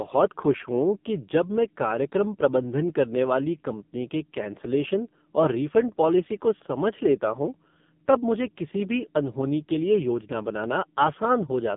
बहुत खुश हूँ कि जब मैं कार्यक्रम प्रबंधन करने वाली कंपनी के कैन्सलेशन और रिफ़ंड पॉलिसी को समझ लेता हूँ तब मुझे किसी भी अनहोनी के लिए योजना बनाना आसान हो जाता